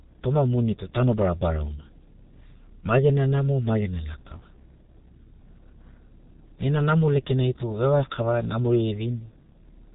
toma moni tu tanobara barau na, ma gena namo ma gena lakava. Gena namo lekenai tu vevagakava namori eveini.